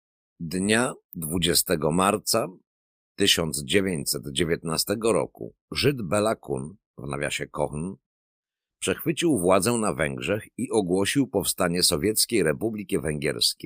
Dnia 20 marca 1919 roku Żyd Bela Kun, w nawiasie Kohn, przechwycił władzę na Węgrzech i ogłosił powstanie Sowieckiej Republiki Węgierskiej